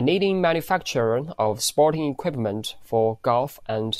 leading manufacturer of sporting equipment for golf and